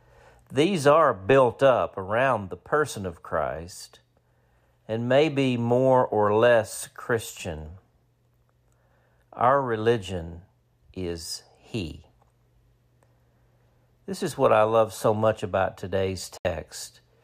these are built up around the person of Christ and may be more or less Christian. Our religion is He. This is what I love so much about today's text.